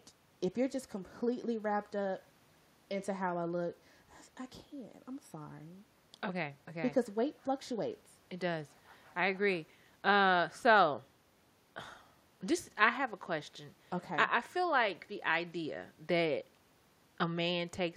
If you're just completely wrapped up into how I look, I can't. I'm sorry. Okay. Okay. Because weight fluctuates. It does. I agree. Uh, so this I have a question. Okay. I, I feel like the idea that a man takes